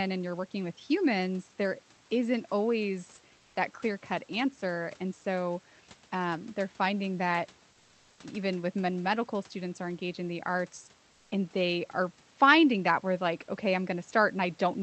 and you're working with humans there isn't always that clear cut answer and so um, they're finding that even with medical students are engaged in the arts and they are finding that we're like okay i'm going to start and i don't